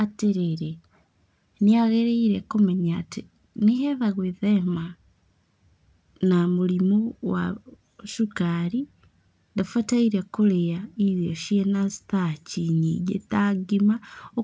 atĩrĩrĩ, nĩagĩrĩire kũmenya atĩ, nĩgetha gwĩthema na mũrimũ wa cukari, ndabataire kũrĩa irio ciĩna starch i nyingĩ tangima,